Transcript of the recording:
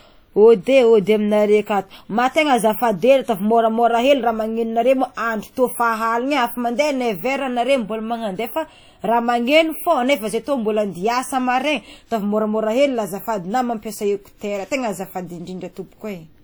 Aody aody aminareo akato, mah tegna azafady hely ataovy môramôra hely raha magnenonareo mô andro tô fa aligny e afa mande neuf heure nefa nareo mbola magnandefa raha magneno fô nefa fa zay tô mbola ande hiasa maraigny ataovy môramôra hely lah azafady na mampiasa ecoutera tegna azafady indrindra tompoko e.